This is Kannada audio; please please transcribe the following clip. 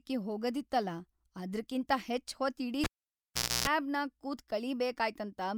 ಹೋಗದಿತ್ತಲಾ ಅದ್ರಕಿಂತಾ ಹೆಚ್ಚ್‌ ಹೊತ್ತ್‌ ಇಡೀ‌ ಕ್ಯಾಬ್‌ನ್ಯಾಗ್ ಕೂತ್‌ ಕಳೀಬೇಕಾಯ್ತಂತ